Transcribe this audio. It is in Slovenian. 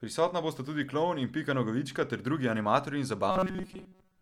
Prisotna bosta tudi klovn in Pika Nogavička ter drugi animatorji in zabavni liki.